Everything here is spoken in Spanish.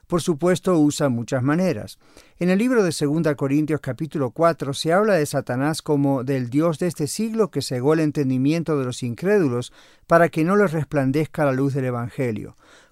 Por supuesto, usa muchas maneras. En el libro de 2 Corintios capítulo 4 se habla de Satanás como del Dios de este siglo que cegó el entendimiento de los incrédulos para que no les resplandezca la luz del Evangelio.